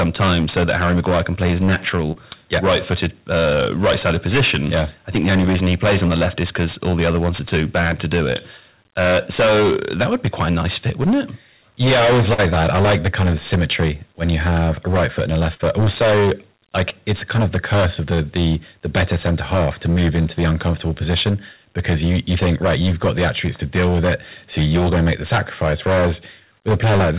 some time so that Harry Maguire can play his natural yeah. right footed, uh, right sided position. Yeah. I think the only reason he plays on the left is because all the other ones are too bad to do it. Uh, so that would be quite a nice fit, wouldn't it? Yeah, I always like that. I like the kind of the symmetry when you have a right foot and a left foot. Also, like it's kind of the curse of the the the better centre half to move into the uncomfortable position because you you think right, you've got the attributes to deal with it, so you're going to make the sacrifice. Whereas with a player like